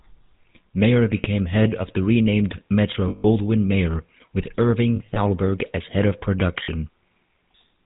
Mayer became head of the renamed Metro-Goldwyn-Mayer, with Irving Thalberg as head of production.